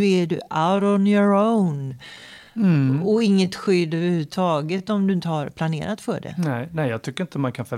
är du out on your own mm. och inget skydd överhuvudtaget om du inte har planerat för det? Nej, nej, jag tycker inte man kan